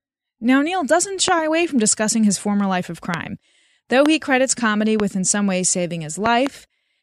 Now, Neil doesn't shy away from discussing his former life of crime. Though he credits comedy with in some ways saving his life,